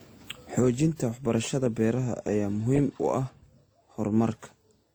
Xoojinta waxbarashada beeraha ayaa muhiim u ah horumarka.